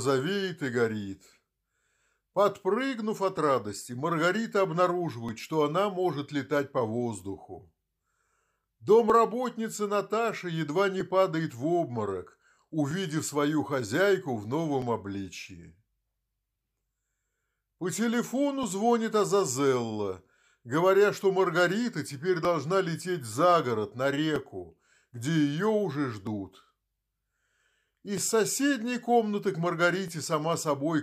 розовеет и горит. Подпрыгнув от радости, Маргарита обнаруживает, что она может летать по воздуху. Дом работницы Наташи едва не падает в обморок, увидев свою хозяйку в новом обличье. По телефону звонит Азазелла, говоря, что Маргарита теперь должна лететь за город, на реку, где ее уже ждут. Из соседней комнаты к Маргарите сама собой